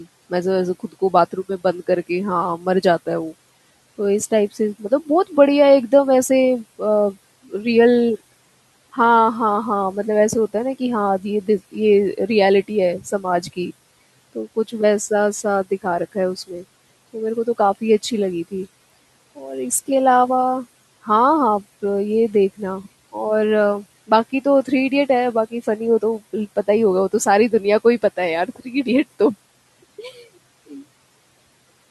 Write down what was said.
मैं जो ऐसे खुद को बाथरूम में बंद करके हाँ मर जाता है वो तो इस टाइप से मतलब बहुत बढ़िया एकदम ऐसे रियल हाँ हाँ हाँ मतलब ऐसे होता है ना कि हाँ ये दिस- ये रियलिटी है समाज की तो कुछ वैसा सा दिखा रखा है उसमें तो मेरे को तो काफ़ी अच्छी लगी थी और इसके अलावा हाँ हाँ आप ये देखना और अ, बाकी तो थ्री इडियट है बाकी फनी हो तो बिल- पता ही होगा वो तो सारी दुनिया को ही पता है यार थ्री इडियट तो